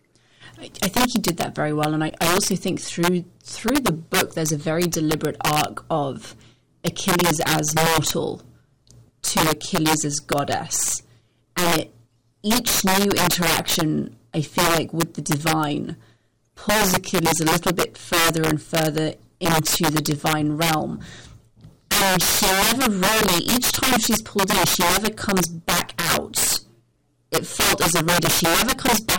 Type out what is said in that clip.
I, think he did that very well, and I, I also think through through the book, there's a very deliberate arc of Achilles as mortal to Achilles as goddess, and it each new interaction I feel like with the divine pulls Achilles a little bit further and further into the divine realm. And she never really, each time she's pulled in, she never comes back out it felt as a reader she never comes back